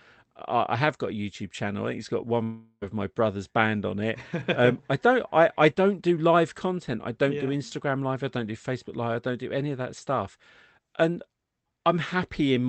I, I have got a YouTube channel. I think it's got one of my brother's band on it. Um, I don't. I, I don't do live content. I don't yeah. do Instagram live. I don't do Facebook live. I don't do any of that stuff and I'm happy in